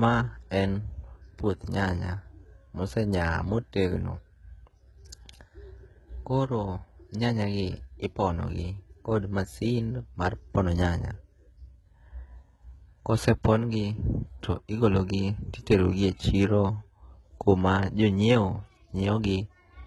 Ma en puoth nyanya mose nya motegno. Koro nyanya gi ipono gi kod masin mar pono nyanya. Kosepon gi to igologi titerogi e chiro kuma jonyiewo nyiewo gi,